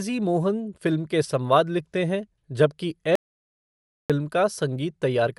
Mohan film के संवाद लिखते हैं जबकि फिल्म का संगीत तैयार